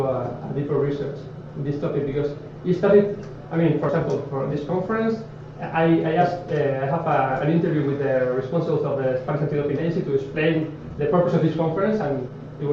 a, a deeper research in this topic because it started I mean for example for this conference I, I, asked, uh, I have a, an interview with the responsible of the Spanish Anti-Doping Agency to explain the purpose of this conference, and it was